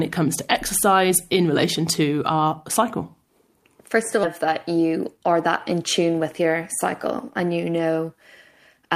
it comes to exercise in relation to our cycle? First of love that you are that in tune with your cycle and you know